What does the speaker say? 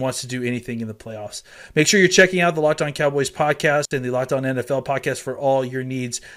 wants to do anything in the playoffs. Make sure you're checking out the Locked On Cowboys podcast and the Locked On NFL podcast for all your needs.